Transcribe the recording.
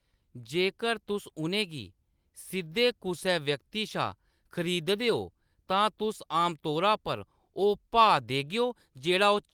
जेकर तुस उʼनें गी सिद्धे कुसै व्यक्ति शा खरीददे ओ, तां तुस आमतौरा पर ओह्‌‌ भाऽ देगेओ जेह्‌‌ड़ा ओह्‌‌